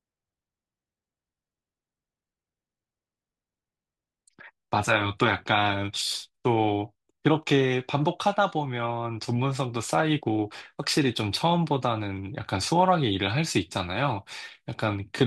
맞아요. 또 약간 또 그렇게 반복하다 보면 전문성도 쌓이고 확실히 좀 처음보다는 약간 수월하게 일을 할 수 있잖아요. 약간